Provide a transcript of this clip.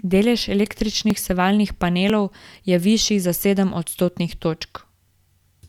Delež električnih sevalnih panelov je višji za sedem odstotnih točk.